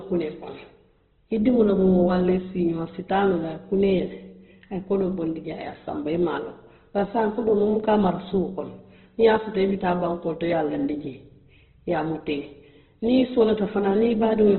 kunnee kono, i diŋo lemu walla i siiñoo a si taa noo le a ye kunnee yele, a ye kodoo bondi jee a ye a sanba i maŋ a loŋ bari saayiŋ kodoo moo buka a mara suo kono niŋ i ye a soto i be taa bankoo le to, i ye a laandi jee, i ye a muta i ye, niŋ i soolata fanaŋ niŋ i baadiŋo ye